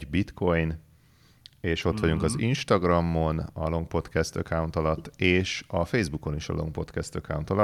bitcoin, és ott mm-hmm. vagyunk az mhm. Instagramon, a Long Podcast account alatt, és a Facebookon is a Long Podcast account